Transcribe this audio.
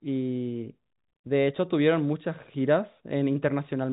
y de hecho tuvieron muchas giras en, internacionalmente.